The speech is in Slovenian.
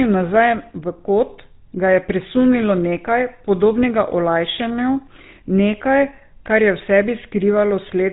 nazaj v kot, ga je presunilo nekaj, podobnega olajšanju, nekaj, kar je v sebi skrivalo sled